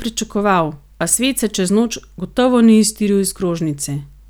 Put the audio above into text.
pričakoval, a svet se čez noč gotovo ni iztiril iz krožnice.